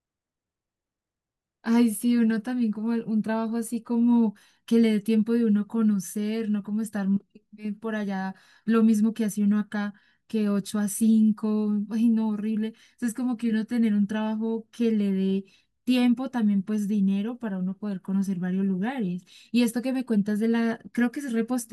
Ay, sí, uno también como el- un trabajo así como que le dé tiempo de uno conocer, no como estar muy, eh, por allá, lo mismo que hace uno acá, que ocho a cinco ay, no, horrible. Entonces como que uno tener un trabajo que le dé tiempo, también pues dinero para uno poder conocer varios lugares. Y esto que me cuentas de la, creo que es repostería,